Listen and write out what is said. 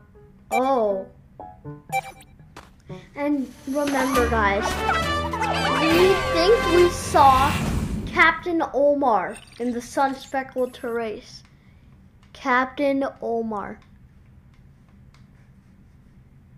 Oh. And remember guys, we think we saw Captain Olimar in the Sun Speckled Terrace. Captain Olimar.